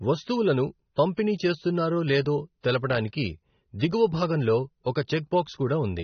వస్తువులను పంపిణీ చేస్తున్నారో లేదో తెలుపడానికి దిగువ భాగంలో ఒక చెక్బాక్స్ కూడా ఉంది.